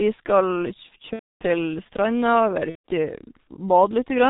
Vi skal kj kjøre til stranda, være uti bade lite grann.